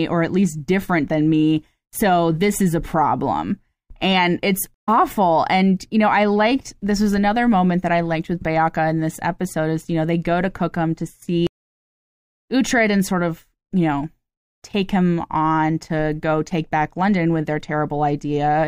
or at least different than me. So this is a problem. And it's awful. And, you know, I liked this was another moment that I liked with Beocca in this episode is, you know, they go to Cookham to see Uhtred and sort of, you know, take him on to go take back London with their terrible idea